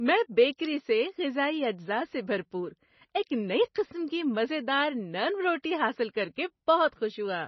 میں بیکری سے غذائی اجزاء سے بھرپور ایک نئی قسم کی مزے دار نرم روٹی حاصل کر کے بہت خوش ہوا۔